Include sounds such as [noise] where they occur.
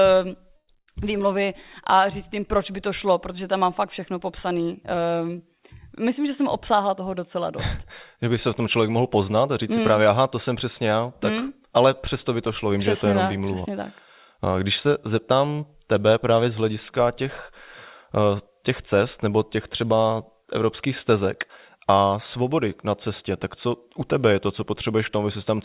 uh, výmluvy a říct jim, proč by to šlo, protože tam mám fakt všechno popsaný. Uh, myslím, že jsem obsáhla toho docela dost. [laughs] Kdyby se v tom člověk mohl poznat a říct mm. si právě, aha, to jsem přesně já, tak, mm. ale přesto by to šlo, vím, přesně že je to jenom výmluva. Přesně tak. A když se zeptám tebe právě z hlediska těch, eh, těch cest nebo těch třeba evropských stezek, a svobody na cestě, tak co u tebe je to, co potřebuješ k tomu, aby se tam